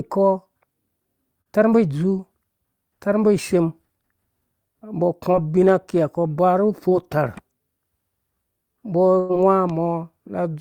ikɔɔ tarmbɔ idzuu tarmbɔ isem umbɔ aku abin akiha abaru upfu-tar umbɔ angwa mɔ na